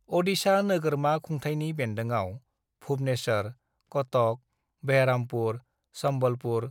"अडिशा नोगोरमा खुंथाइनि बेन्दोंआव भुवनेश्वर, कटक, बेरहामपुर, संबलपुर